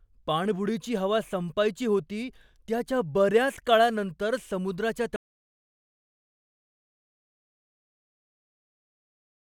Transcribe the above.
पाणबुडीची हवा संपायची होती त्याच्या बऱ्याच काळानंतर समुद्राच्या